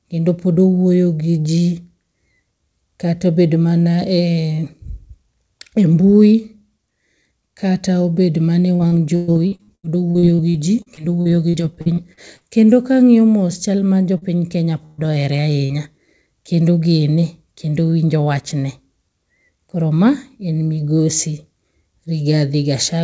kendo pod owuoyo gi ji. Kata obedo mana e mbui, kata obedo mana e wang' jowi, pod owuoyo gi ji. Pod owuoyo gi jopiny. Kendo kang'iyo mos, chal ma jopiny Kenya pod ohere ahinya, kendo ogene kendo pod winjo wachne. Koro ma en migosi Rigathi Gachagua,